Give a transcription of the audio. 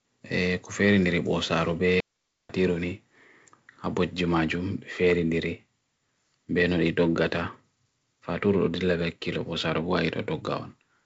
eku feirin niri bosarube fatirunni aboji majum feirin niri beno ni doggata faturudilabak kilo bosarubu hairu doggawaan